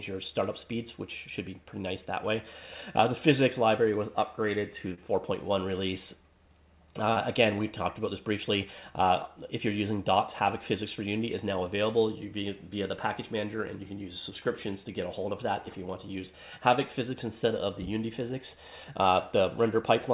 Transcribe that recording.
your startup speeds, which should be pretty nice that way. Uh, the physics library was upgraded to 4.1 release. Uh, again, we talked about this briefly. Uh, if you're using Dots, Havok Physics for Unity is now available via, via, the package manager, and you can use subscriptions to get a hold of that if you want to use Havok Physics instead of the Unity Physics. Uh, the render pipeline,